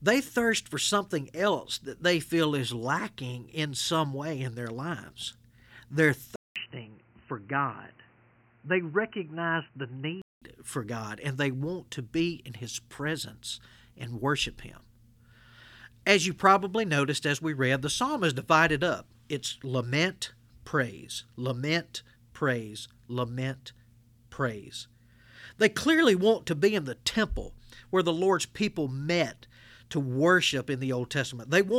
they thirst for something else that they feel is lacking in some way in their lives they're thirsting for god they recognize the need for God and they want to be in His presence and worship Him. As you probably noticed as we read, the psalm is divided up. It's lament, praise, lament, praise, lament, praise. They clearly want to be in the temple where the Lord's people met to worship in the Old Testament. They want